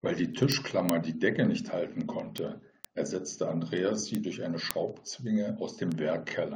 Weil die Tischklammer die Decke nicht halten konnte, ersetzte Andreas sie durch eine Schraubzwinge aus dem Werkkeller.